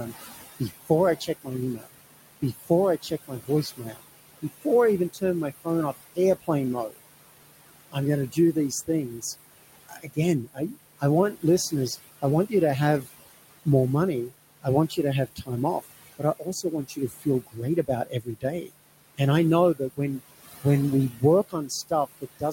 them before I check my email, before I check my voicemail, before I even turn my phone off airplane mode. I'm going to do these things. Again, I, I want listeners, I want you to have more money. I want you to have time off, but I also want you to feel great about every day. And I know that when when we work on stuff that doesn't